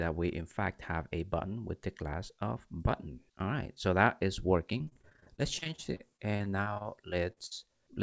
that we in fact have a button with the class of button. All right, so that is working. Let's change it and now let's